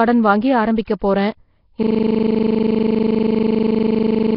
கடன் வாங்கி ஆரம்பிக்க போறேன்